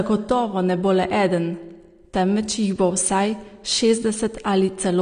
Zagotovo ne bo le eden, temveč jih bo vsaj šestdeset ali celo